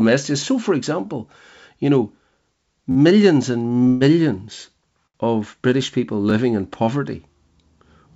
messages. So, for example, you know, millions and millions of British people living in poverty